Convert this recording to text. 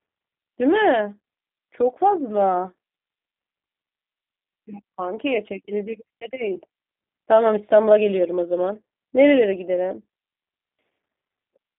Değil mi? Çok fazla. Kanki çekilecek bir şey değil. Tamam İstanbul'a geliyorum o zaman. Nerelere gidelim?